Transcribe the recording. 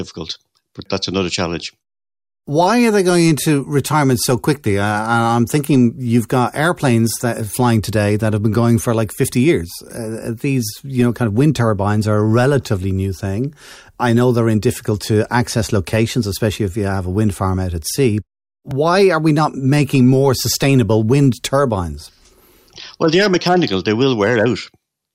difficult. But that's another challenge. Why are they going into retirement so quickly? Uh, I'm thinking you've got airplanes that are flying today that have been going for like 50 years. Uh, uh, these, you know, kind of wind turbines are a relatively new thing. I know they're in difficult to access locations, especially if you have a wind farm out at sea. Why are we not making more sustainable wind turbines? Well, they are mechanical. They will wear out.